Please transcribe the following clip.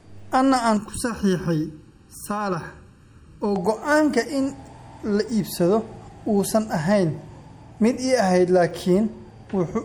"Anaa aan ku saxiixay Salah, oo go'aanka in la iibsado uusan ahayn mid ii ahayd, laakiin